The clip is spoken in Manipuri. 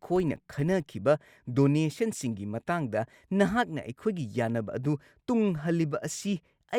ꯑꯩꯈꯣꯏꯅ ꯈꯟꯅꯈꯤꯕ ꯗꯣꯅꯦꯁꯟꯁꯤꯡꯒꯤ ꯃꯇꯥꯡꯗ ꯅꯍꯥꯛꯅ ꯑꯩꯈꯣꯏꯒꯤ ꯌꯥꯅꯕ ꯑꯗꯨ ꯇꯨꯡ ꯍꯜꯂꯤꯕ ꯑꯁꯤ